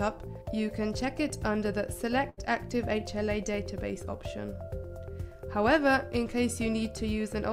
You can check it under the Select Active HLA Database option. However, in case you need to use an